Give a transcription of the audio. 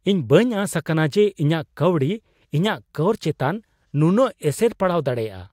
ᱤᱧ ᱵᱟᱹᱧ ᱟᱥ ᱟᱠᱟᱱᱟ ᱡᱮ ᱤᱧᱟᱹᱜ ᱠᱟᱹᱣᱰᱤ ᱤᱧᱟᱜ ᱠᱚᱨ ᱪᱮᱛᱟᱱ ᱱᱩᱱᱟᱹᱜ ᱮᱥᱮᱨ ᱯᱟᱲᱟᱣ ᱫᱟᱲᱮᱭᱟᱜᱼᱟ ᱾